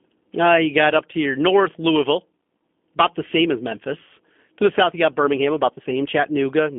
Uh, you got up to your north, Louisville, about the same as Memphis. To the south, you got Birmingham, about the same. Chattanooga,